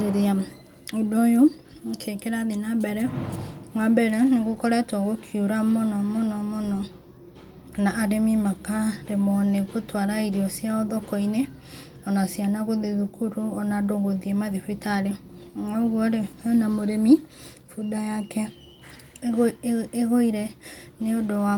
ũndũ ũyũ nĩ kĩ kĩrathiĩ na mbere, wa mbere nĩ gũkoretwo gũkiura mũno mũno na arĩmi makaremwo nĩ gũtwara irio cia thoko-inĩ ona ciana gũthiĩ thukuru ona andũ gũthiĩ mathibitarĩ, na ũguo rĩ hena mũrĩmi bunda yake ĩgũire nĩ ũndũ wa